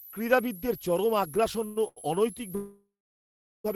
ক্রীড়াবিদদের চরম আগ্রাসন ও অনৈতিকভাবে